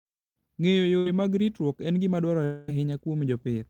Ng'eyo yore mag ritruok en gima dwarore ahinya kuom jopith.